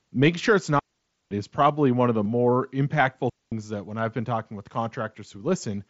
making sure it's not is probably one of the more impactful things that when I've been talking with contractors who listen,